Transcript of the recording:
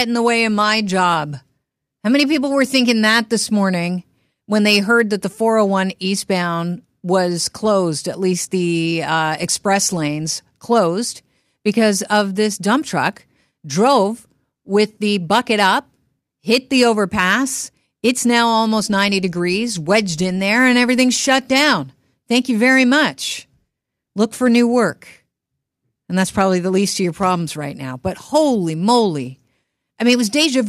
in the way of my job. How many people were thinking that this morning when they heard that the 401 eastbound was closed, at least the uh, express lanes closed, because of this dump truck drove with the bucket up, hit the overpass. It's now almost 90 degrees, wedged in there, and everything's shut down. Thank you very much. Look for new work. And that's probably the least of your problems right now. But holy moly. I mean, it was deja